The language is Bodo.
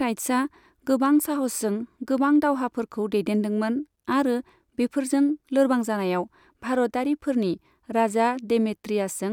इउक्रेटाइड्सआ गोबां साहसजों गोबां दावहाफोरखौ दैदेन्दोंमोन, आरो बेफोरजों लोरबां जानायाव, भारतारिफोरनि राजा डेमेट्रियासजों